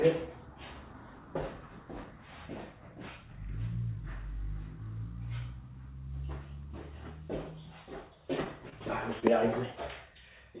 measure. That behind me.